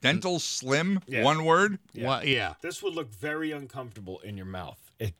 Dental slim, yeah. one word? Yeah. Well, yeah. This would look very uncomfortable in your mouth it